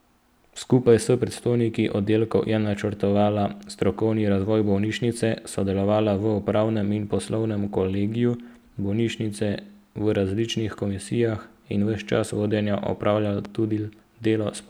Skupaj s predstojniki oddelkov je načrtovala strokovni razvoj bolnišnice, sodelovala v upravnem in poslovnem kolegiju bolnišnice, v različnih komisijah in ves čas vodenja opravljala tudi delo